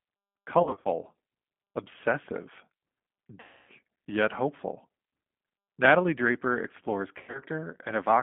Colorful, obsessive, dark yet hopeful. Natalie Draper explores character and evocative